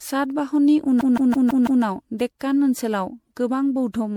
सातवाहननि समाव देक्कान ओनसोलाव गोबां बौद्ध